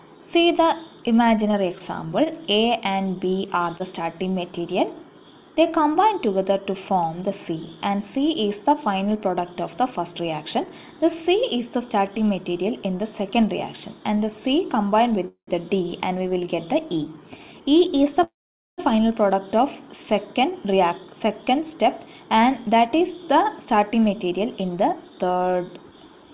See the imaginary example A and B are the starting material they combine together to form the C and C is the final product of the first reaction. The C is the starting material in the second reaction and the C combined with the D and we will get the E. E is the final product of second react second step and that is the starting material in the third